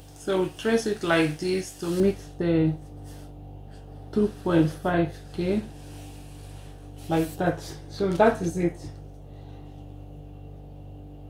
so we'll trace it like this to meet the 2.5 okay like that so that is it